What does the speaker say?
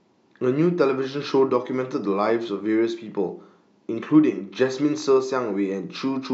A New television Show documented The Lives of various People including Jasmine Ser Xiang Wei and Chew Choo